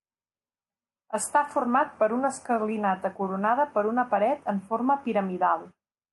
Està format per una escalinata coronada per una paret en forma piramidal.